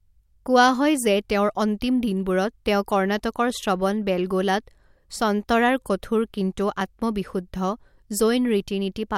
কোৱা হয় যে তেওঁৰ অন্তিম দিনবোৰত তেওঁ কৰ্ণাটকৰ শ্ৰৱণ বেলগোলাত সন্তৰাৰ কঠোৰ কিন্তু আত্ম বিশুদ্ধ জৈন ৰীতি নীতি